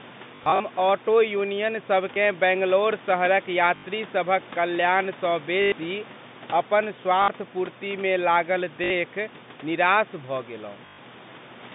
हम ऑटो यूनियनसभकेँ बैंगलोर शहरक यात्रीसभक कल्याणसँ बेसी अपन स्वार्थपूर्तिमे लागल देखि निराश भऽ गेलहुँ।